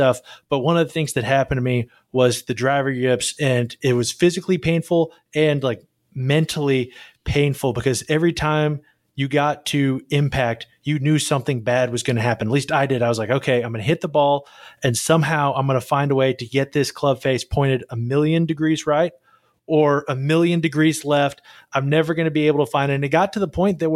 stuff. But one of the things that happened to me was the driver yips, and it was physically painful and like mentally painful because every time you got to impact, you knew something bad was going to happen. At least I did. I was like, okay, I'm going to hit the ball, and somehow I'm going to find a way to get this club face pointed a million degrees right or a million degrees left. I'm never going to be able to find it. And it got to the point that